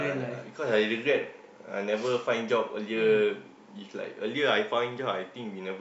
because I regret I never find job earlier is like earlier I find job I think we